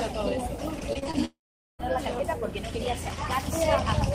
todo eso. traer la carpeta porque no quería sacarse